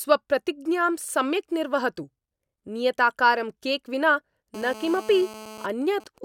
स्वप्रतिज्ञां सम्यक् निर्वहतु। नियताकारं केक् विना न किमपि अन्यद्